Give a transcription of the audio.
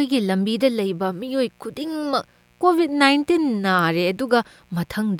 ꯂꯝꯕꯤꯗ ꯂꯩꯕ ꯃꯤꯑꯣꯏ ꯈꯨꯗꯤꯡꯃꯛ ꯀꯣꯕꯤꯗ ꯅꯥꯢꯟꯇꯤꯟ ꯅꯥꯔꯦ, ꯑꯗꯨꯒ ꯃꯊꯪꯗ